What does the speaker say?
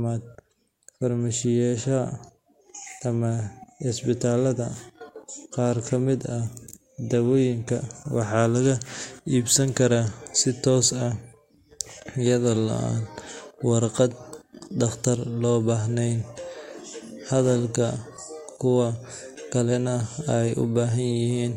caafimaadka, farmashiyeyaasha, ama isbitaalada. Qaar ka mid ah dawooyinka waxaa laga iibsan karaa si toos ah iyada oo aan warqad dhakhtar loo baahnayn, halka kuwa kalena ay u baahan yihiin